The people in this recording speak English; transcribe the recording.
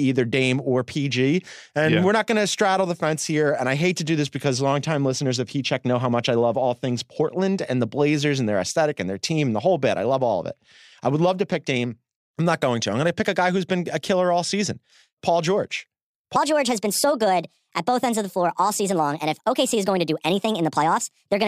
either Dame or PG. And yeah. we're not going to straddle the fence here. And I hate to do this because longtime listeners of Heat Check know how much I love all things Portland and the Blazers and their aesthetic and their team and the whole bit. I love all of it. I would love to pick Dame. I'm not going to. I'm going to pick a guy who's been a killer all season Paul George. Paul George has been so good at both ends of the floor all season long. And if OKC is going to do anything in the playoffs, they're going